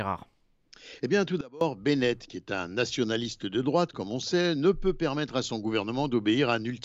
Gérard eh bien, tout d'abord, Bennett, qui est un nationaliste de droite, comme on sait, ne peut permettre à son gouvernement d'obéir à un